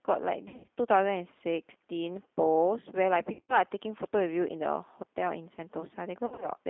got like this two thousand and sixteen post where like people are taking photo with you in a hotel in Sentosa that